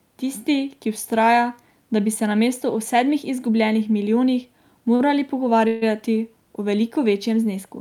Tisti, ki vztraja, da bi se namesto o sedmih izgubljenih milijonih morali pogovarjati o veliko večjem znesku.